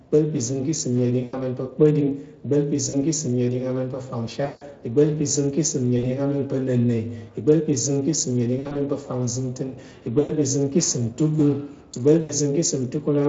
ìgbá̱l ka̱ ìsəm nnəɗing akpa̱ɗing, ìgbá̱l ka̱ ìsəm nnəɗing afangshat, ìgbá̱l ka̱ ìsəm nnəɗing annəna̱, ìgbá̱l ka̱ ìsəm nnəɗing afangzəngtəng, ìgbá̱l ka̱ ìsəm ama̱n pa̱ tukun, ìgbá̱l ìsəm tukun